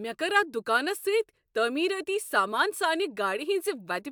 مےٚ کٔر اتھ دکانس سۭتۍ تعمیرٲتی سامان سانہ گاڑِ ہنزِ وتہِ